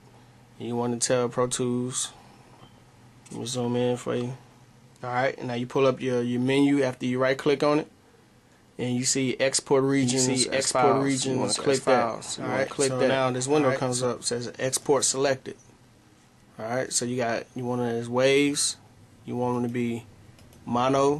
you want to tell Pro Tools. Let me zoom in for you. Alright, now you pull up your, your menu after you right click on it. And you see export regions as files. So you want to click that. Alright, so now this window comes up. says export selected. Alright, so you got, you want it as waves. You want them to be mono,